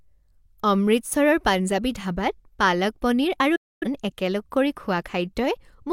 অমৃতসৰৰ পাঞ্জাবী ধাবাত পালক পনীৰ আৰু নান একেলগ কৰি খোৱা খাদ্যই